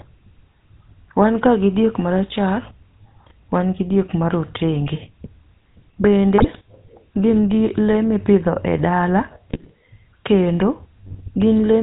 wanka gi diek marachar wanka gi diek morotenge, bende gin lee mipitho e dala, kendo gin lee